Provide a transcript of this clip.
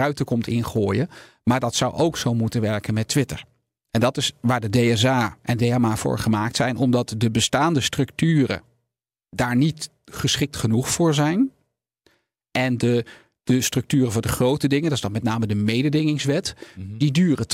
ruiten komt ingooien. Maar dat zou ook zo moeten werken met Twitter. En dat is waar de DSA en DMA voor gemaakt zijn, omdat de bestaande structuren daar niet geschikt genoeg voor zijn. En de de structuren voor de grote dingen, dat is dan met name de mededingingswet, mhm. die duren te